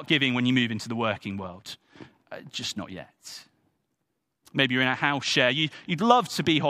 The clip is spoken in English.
giving when you move into the working world. Uh, just not yet. Maybe you're in a house share. You'd love to be